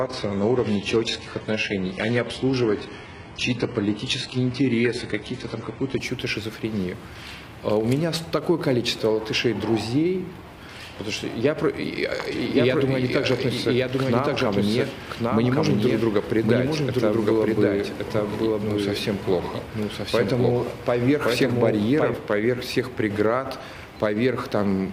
на уровне человеческих отношений, а не обслуживать чьи-то политические интересы, какие-то там какую-то чью-то шизофрению. А, у меня такое количество латышей друзей, потому что я, и я думаю, они также относятся к нам, ко мне. Мы не можем друг друга предать, это было бы ну, совсем плохо. Поэтому поверх всех барьеров, поверх всех преград, поверх там